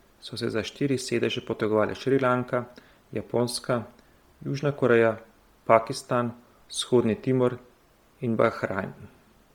so se za štiri sedeže potegovale Šrilanka, Japonska, Južna Koreja, Pakistan, Vzhodni Timor in Bahrajn.